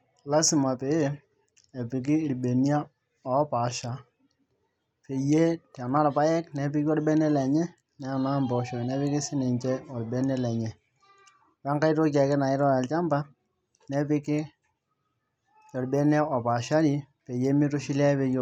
lasimaa peeyie epiki irbeniak oopasshaa tenaa irpayek nepiki orbene lenye tenaaa imboosho nepiki sininchee orbene lenye oo aitoki akee namiritai too olchmba nepiikii sininye orebene lenye